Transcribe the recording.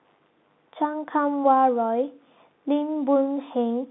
Chan Kum Wah Roy Lim Boon Heng